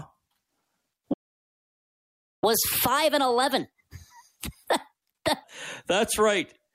was 5 and 11 That's right.